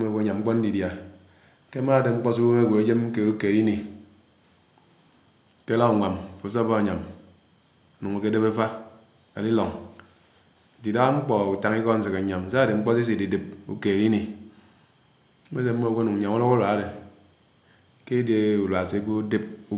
ndídiá ke ãmã ade mkpọ se úwém agwo ajém ùkéed-ùkéed ini ké àlá únwám afó àsóhó áñyám anúng aké adép àfá àlilúng. Nté ìdáhã mkpọ ùtángikọ aseke nyám sádé nkpọ sésédédép ùkéed ini mmè sé mmõ agwo núng nyam utọ úruá adé ké àdé urua se agwo, dep,